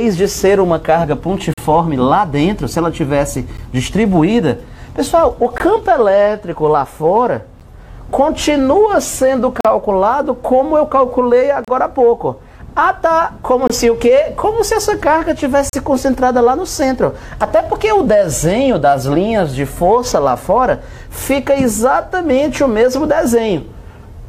de ser uma carga pontiforme lá dentro, se ela tivesse distribuída, pessoal, o campo elétrico lá fora continua sendo calculado como eu calculei agora há pouco. Ah tá, como se o quê? Como se essa carga tivesse concentrada lá no centro. Até porque o desenho das linhas de força lá fora fica exatamente o mesmo desenho.